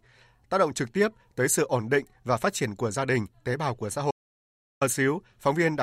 tác động trực tiếp tới sự ổn định và phát triển của gia đình, tế bào của xã hội. Hờ Xíu, phóng viên Đài